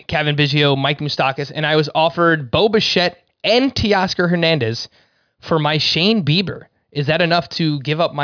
Cavan Biggio, Mike Moustakas and I was offered Bo Bichette and Teoscar Hernandez for my Shane Bieber. Is that enough to give up